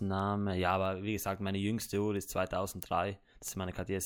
Ausnahme. Ja, aber wie gesagt, meine jüngste Uhr ist 2003, das ist meine Cartier